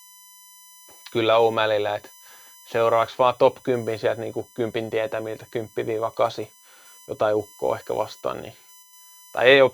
kyllä O'Malleyllä, että seuraavaksi vaan top 10 sieltä niin kuin 10 tietämiltä, 10-8 jotain ukkoa ehkä vastaan, niin tai, ei